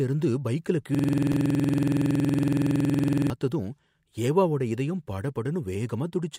மலைலருந்து பைக்ல கீழ பாத்ததும் ஏவாவோட இதயம் படபடன்னு வேகமா துடிச்சுது.